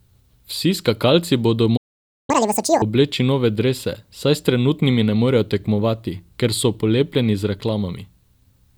Vsi skakalci bodo morali v Sočiju obleči nove drese, saj s trenutnimi ne smejo tekmovati, ker so polepljeni z reklamami.